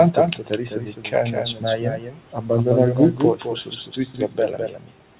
Intanto il chitarrista dei Carnage Mayhem abbandonò il gruppo e fu sostituito da Bellamy.